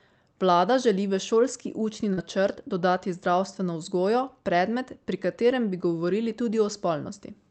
Vlada želi v šolski učni načrt dodati zdravstveno vzgojo, predmet, pri katerem bi govorili tudi o spolnosti.